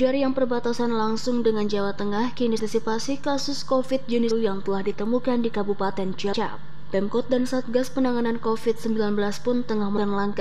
yang perbatasan langsung dengan Jawa Tengah kini mengantisipasi kasus COVID jenis yang telah ditemukan di Kabupaten Cilacap. Pemkot dan Satgas Penanganan COVID-19 pun tengah melakukan langkah